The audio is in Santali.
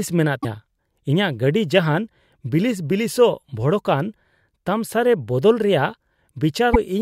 ᱢᱮᱱᱟᱜᱼᱟ ᱛᱤᱧᱟᱹ ᱾ ᱤᱧᱟᱹᱜ ᱜᱟᱹᱰᱤ ᱡᱟᱦᱟᱱ ᱵᱤᱞᱤᱥ ᱵᱤᱞᱤᱥᱚᱜ, ᱵᱷᱚᱲᱚᱠᱟᱱ ᱛᱟᱢᱥᱟᱨᱮ ᱵᱚᱫᱚᱞ ᱨᱮᱭᱟᱜ ᱵᱤᱪᱟᱹᱨᱫᱚ ᱤᱧ